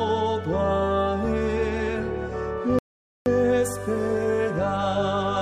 todo a Él, esperar